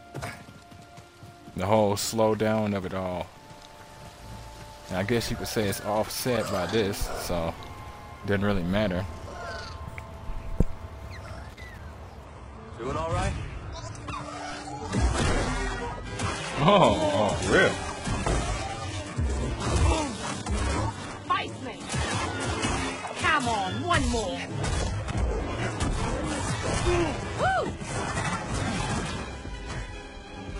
The whole slow down of it all. And I guess you could say it's offset by this, so doesn't really matter. Doing all right? Oh, oh rip. Fight me. Come on, one more. Woo!